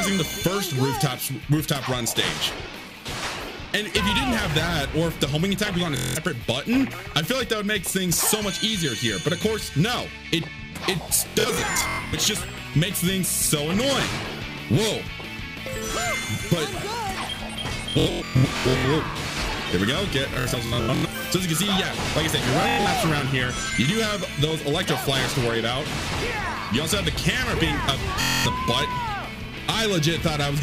the first rooftop rooftop run stage. And if you didn't have that, or if the homing attack was on a separate button, I feel like that would make things so much easier here. But of course, no, it it doesn't, which just makes things so annoying. Whoa. But, whoa, whoa, whoa, whoa, there we go. Get ourselves another one up. So as you can see, yeah, like I said, you're running laps around here. You do have those electro flyers to worry about. You also have the camera being a the butt. I legit thought I was